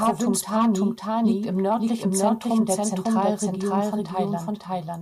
Provinz Pathum Thani liegt im nördlichen Zentrum der Zentralregion von Thailand.